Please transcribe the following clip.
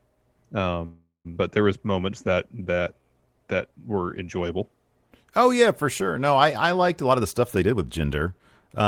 Um, but there was moments that that that were enjoyable. Oh yeah, for sure. No, I I liked a lot of the stuff they did with Jinder.